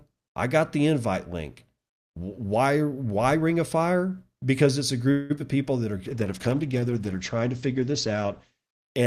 I got the invite link. Why why Ring of Fire? Because it's a group of people that are that have come together that are trying to figure this out.